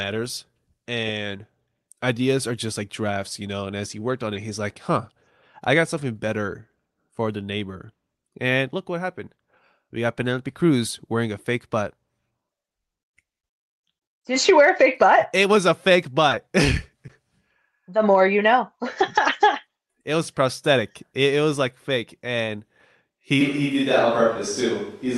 matters. And ideas are just like drafts, you know. And as he worked on it, he's like, huh, I got something better for the neighbor. And look what happened. We got Penelope Cruz wearing a fake butt did she wear a fake butt? It was a fake butt. the more you know. it was prosthetic. It, it, was like fake, and he he did that on purpose too. He's like he